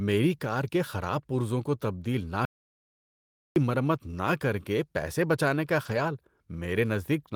میری کار کے خراب پرزوں کو تبدیل نہ مرمت نے کر کے پیسے بچانے کا خیال میرے نزدیک